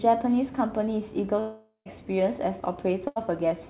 Japanese company is eager experience as operator of a gas